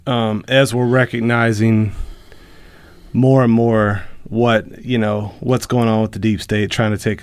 um, as we're recognizing more and more what you know what's going on with the deep state trying to take